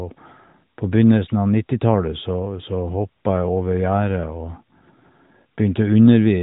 på begynnelsen av nittitallet så så hoppa jeg over gjerdet og begynte å